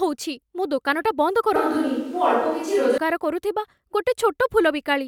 ହଉଛି, ମୋ ଦୋକାନଟା ବନ୍ଦ କରନ୍ତୁନି । ମୁଁ ଅଳ୍ପ କିଛି ରୋଜଗାର କରୁଥିବା ଗୋଟେ ଛୋଟ ଫୁଲ ବିକାଳି ।